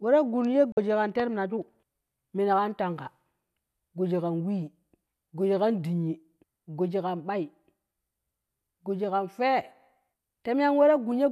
We ta gunye goji kante ti mina ju, mini kan tanga goji kan wii goji kan dinyi goji kan ɓai goji kan fee, temyan wetagunye